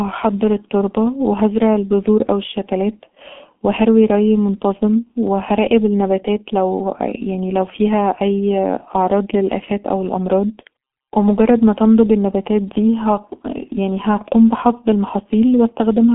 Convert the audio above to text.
وهحضر التربه وهزرع البذور والشتلات وهروي ري منتظم وهراقب النباتات لو فيها اي اعراض للآفات او الامراض ومجرد ما تنضج النباتات دي هقوم بحصد المحاصيل وهستخدمها